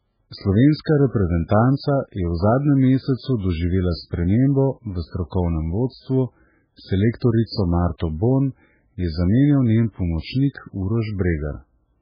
Slovenska reprezentanca je v zadnjem mesecu doživela spremembo v strokovnem vodstvu, selektorico Marto Bon je zamenjal njen pomočnik Uroš Bregar.